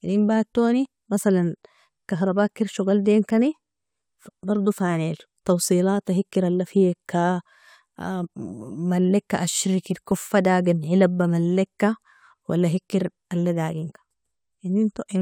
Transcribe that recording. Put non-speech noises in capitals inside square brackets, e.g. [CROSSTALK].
inenbatoni masalan kahraba kiri shogaldinkani bardo fanair tawsilata heikira lafika [HESITATION] maleka ashrikiri kofadagin ailaba maleka wala heikir aladagin,